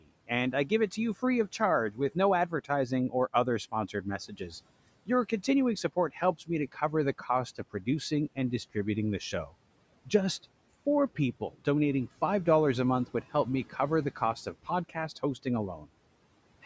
and I give it to you free of charge with no advertising or other sponsored messages. Your continuing support helps me to cover the cost of producing and distributing the show. Just four people donating $5 a month would help me cover the cost of podcast hosting alone.